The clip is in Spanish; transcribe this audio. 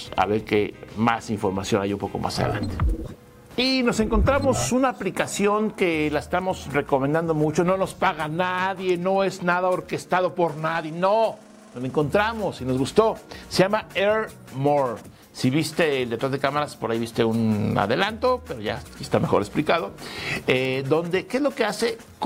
a ver qué más información hay un poco más adelante. Y nos encontramos una aplicación que la estamos recomendando mucho, no nos paga nadie, no es nada orquestado por nadie, no lo encontramos y nos gustó. Se llama Air More. Si viste el detrás de cámaras, por ahí viste un adelanto, pero ya está mejor explicado. Eh, donde, ¿qué es lo que hace?